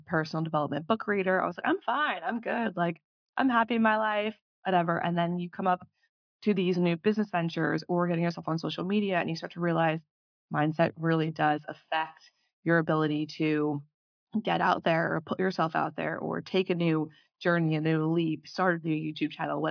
personal development book reader. I was like, I'm fine, I'm good. Like I'm happy in my life, whatever. And then you come up to these new business ventures or getting yourself on social media and you start to realize mindset really does affect your ability to get out there or put yourself out there or take a new journey, a new leap, start a new YouTube channel,